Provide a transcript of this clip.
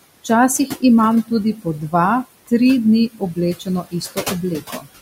Včasih imam tudi po dva, tri dni oblečeno isto obleko.